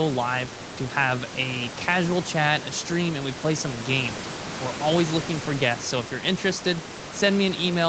live to have a casual chat, a stream, and we play some games. We're always looking for guests. So, if you're interested, send me an email,